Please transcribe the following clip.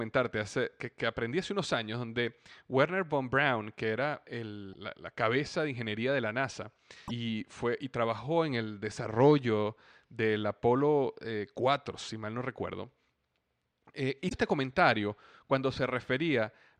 comentarte, hace, que, aprendí hace unos años, donde Werner von Braun, que era el, la, cabeza de ingeniería de la NASA, y, fue, y trabajó en el desarrollo del Apolo 4, eh, si mal no recuerdo, eh, este comentario cuando se refería